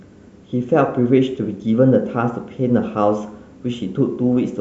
he felt privileged to be given the task to paint the house which he took two weeks to